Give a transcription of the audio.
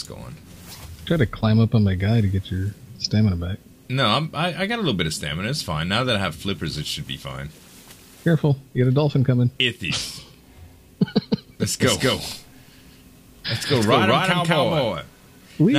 on. Try to climb up on my guy to get your stamina back. No, I'm, i I, got a little bit of stamina. It's fine. Now that I have flippers, it should be fine. Careful. You got a dolphin coming. Ithy. Let's go. Let's go ride him, cowboy. Whee!